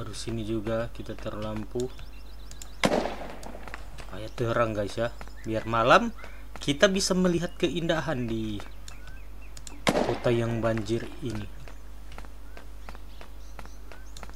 baru sini juga kita taruh lampu ayo terang guys ya biar malam kita bisa melihat keindahan di kota yang banjir ini